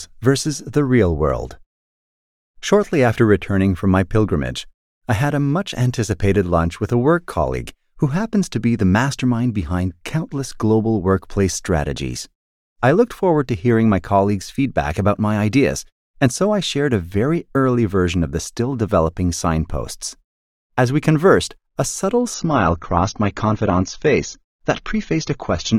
versus the Real World. Shortly after returning from my pilgrimage, I had a much anticipated lunch with a work colleague who happens to be the mastermind behind countless global workplace strategies. I looked forward to hearing my colleagues' feedback about my ideas, and so I shared a very early version of the still developing signposts. As we conversed, a subtle smile crossed my confidant's face that prefaced a question